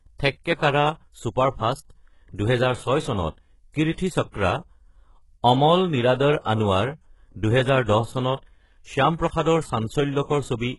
Thekkekara Superfast, ২০০৬ চনত কিৰ্থিচক্ৰা, অমল নীৰাদৰ আনোৱাৰ, ২০১০ চনত শ্যামপ্ৰসাদৰ চাঞ্চল্যকৰ ছবি